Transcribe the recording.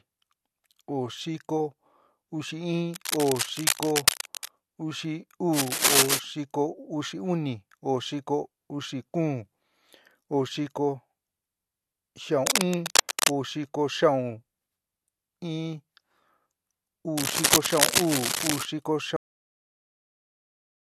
uu xiko uxi in, uu xiko uxi uu. uu xiko uxi uni. uu xiko uxi kuún, uu xiko xiaún in, uu xiko xiaún uu. uu xiko xiaún xiaún